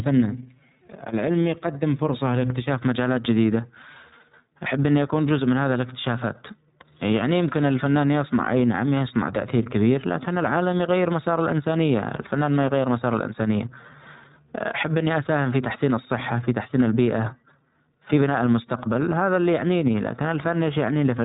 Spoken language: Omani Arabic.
فنان العلم يقدم فرصة لإكتشاف مجالات جديدة، أحب إني أكون جزء منت هذي الإكتشافات ، يعني يمكن الفنان يصنع أي نعم يصنع تأثير كبير ، لكن العالم يغير مصار الإنسانية ، الفنان ما يغير مصار الإنسانية. أحب إني أساهم في تحسين الصحة في تحسين البيئة ، في بناء المستقبل هذا اللي يعنيني لكن الفن إيش يعنيلي